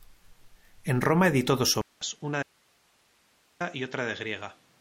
En Roma editó dos obras, una de y otra de griega.